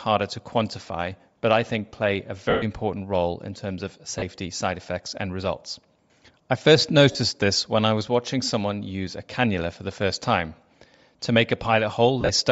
harder to quantify but I think play a very important role in terms of safety, side effects, and results. I first noticed this when I was watching someone use a cannula for the first time. To make a pilot hole, they stuck